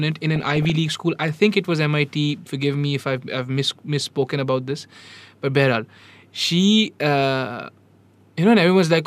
in an Ivy League school. I think it was MIT. Forgive me if I've, I've mis- misspoken about this, but Behral, she. Uh, you know, and everyone's like,